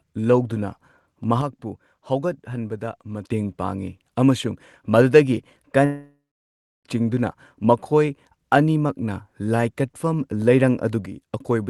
ꯂꯧꯗꯨꯅ ꯃꯍꯥꯛꯄꯨ ꯍꯧꯒꯠꯍꯟꯕꯗ ꯃꯇꯦꯡ ꯄꯥꯡꯏ ꯑꯃꯁꯨꯡ ꯃꯗꯨꯗꯒꯤ ꯀꯅ꯭ꯌ ꯂꯨꯆꯤꯡꯗꯨꯅ ꯃꯈꯣꯏ ꯑꯅꯤꯃꯛꯅ ꯂꯥꯏ ꯀꯠꯐꯝ ꯂꯩꯔꯪ ꯑꯗꯨꯒꯤ ꯑꯀꯣꯏꯕꯗ